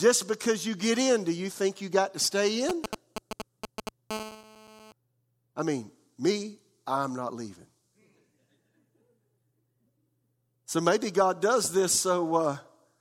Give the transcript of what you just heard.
Just because you get in, do you think you got to stay in? I mean, me, I'm not leaving. So maybe God does this so, uh,